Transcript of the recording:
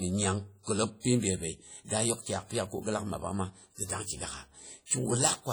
nyang khilob pi byep bai ga yok khyak piya ko ghilak mabbang ma ghi dang kigakha. Ki gub lak ko